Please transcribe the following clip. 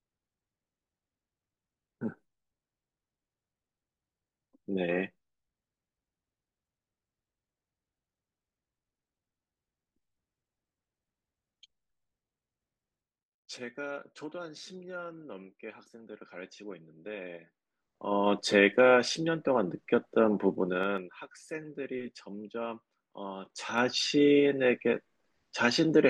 네. 제가, 저도 한 10년 넘게 학생들을 가르치고 있는데, 어, 제가 10년 동안 느꼈던 부분은 학생들이 점점, 어, 자신에게, 자신들이